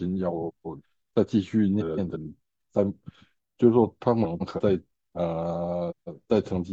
心要再继续念的人，在就是说他们可能在呃在成绩